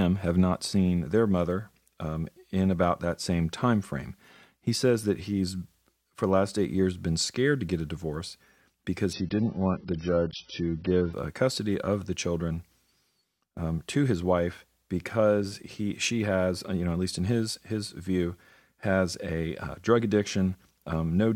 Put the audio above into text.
him have not seen their mother um, in about that same time frame. He says that he's, for the last eight years, been scared to get a divorce because he didn't want the judge to give uh, custody of the children um, to his wife because he she has, uh, you know, at least in his his view, has a uh, drug addiction, um, no